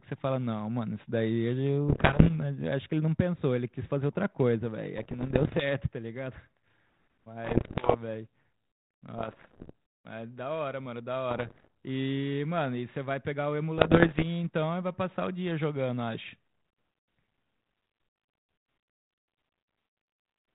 que você fala, não, mano, isso daí hoje o cara, não- acho que ele não pensou, ele quis fazer outra coisa, velho. É que não deu certo, tá ligado? Mas, pô, velho, nossa. Mas da hora, mano, da hora. E, mano, e você vai pegar o emuladorzinho então e vai passar o dia jogando, acho.